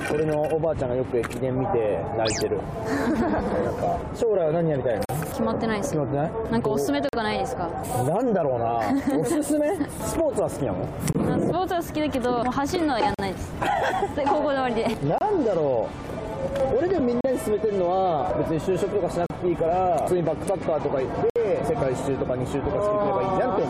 俺のおばあちゃんがよく駅伝見て泣いてるなんか将来は何やりたいの決まってないです決まってないなんかおすすめとかないですかなんだろうなおすすめスポーツは好きなのスポーツは好きだけど走るのはやらないです 高校終わりでなんだろう俺でもみんなに勧めてるのは別に就職とかしなくていいから普通にバックパッカーとか行って世界一周とか2周とかしてくればいいじゃんって